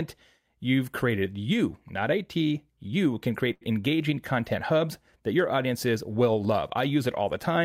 you've created you, not IT, you can create engaging content hubs that your audiences will love. I use it all the time.